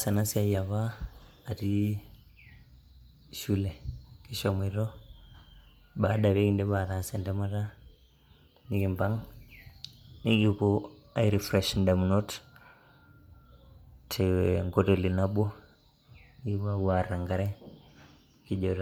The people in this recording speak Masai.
ena siai apa atii shule. Kishomoito pee kiindip aataas entemata, nekiimpang' nekipuo aai...[refresh] indamunot tenkoteli nabo, nekipuo aapuo aar enkare, kijo